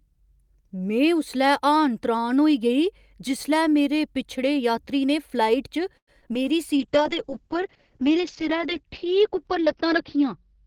में उसलै हाण त्राण होई गेई जिसलै मेरे पिछड़े यात्री ने फ्लाइट च मेरी सीटा दे उप्पर मेरे सिरै दे ठीक उप्पर लत्तां रक्खियां!